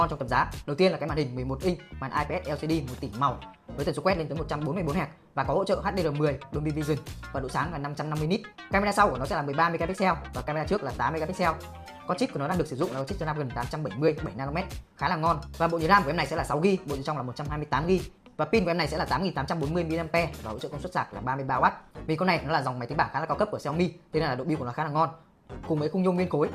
trong tầm giá. Đầu tiên là cái màn hình 11 inch, màn IPS LCD một tỷ màu với tần số quét lên tới 144 Hz và có hỗ trợ HDR10 Dolby Vision và độ sáng là 550 nit. Camera sau của nó sẽ là 13 megapixel và camera trước là 8 megapixel. Con chip của nó đang được sử dụng là chip Snapdragon 870 7 nanomet, khá là ngon. Và bộ nhớ RAM của em này sẽ là 6 GB, bộ nhớ trong là 128 GB và pin của em này sẽ là 8840 mAh và hỗ trợ công suất sạc là 33W. Vì con này nó là dòng máy tính bảng khá là cao cấp của Xiaomi, thế nên là độ pin của nó khá là ngon cùng với khung nhôm nguyên khối